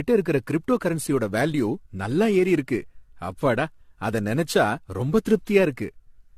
இருக்கிற கிரிப்டோகரன்சியோட வேல்யூ நல்லா ஏறி இருக்கு. அப்பாடா! அத நெனச்சா ரொம்ப திருப்தியா இருக்கு.